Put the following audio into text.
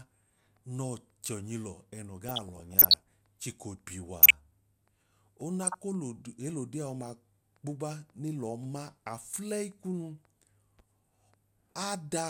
n'ọchọnyilọnoo gaa l'ọnyaa chiko biwaa. Una ko lod elodee ọma kpoba ne lọọ ma afulẹyi kunu ada